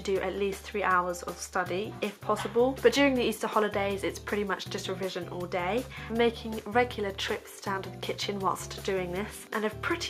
do at least three hours of study if possible. But during the Easter holidays, it's pretty much just revision all day. I'm making regular trips down to the kitchen whilst doing this and have pretty